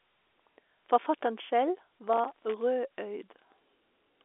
Forfatteren selv var rødøyd.